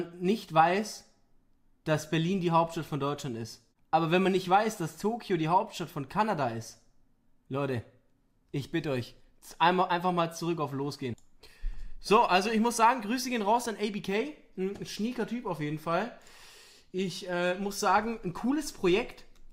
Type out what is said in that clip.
man nicht weiß, dass Berlin die Hauptstadt von Deutschland ist. Aber wenn man nicht weiß, dass Tokio die Hauptstadt von Kanada ist, Leute, ich bitte euch, einfach mal zurück auf Losgehen. So, also ich muss sagen, Grüße gehen raus an ABK. Ein schnieker Typ auf jeden Fall. Ich äh, muss sagen, ein cooles Projekt.